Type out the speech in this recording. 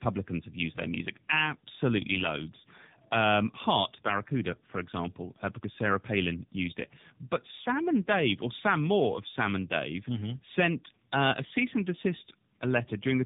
Republicans have used their music. Absolutely loads. Um, Heart Barracuda, for example, uh, because Sarah Palin used it. But Sam and Dave, or Sam Moore of Sam and Dave, mm-hmm. sent uh, a cease and desist a letter during the